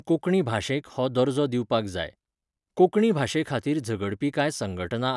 कोंकणी भाशेक हो दर्जो दिवपाक जाय. कोंकणी भाशेखातीर झगडपी कांय संघटना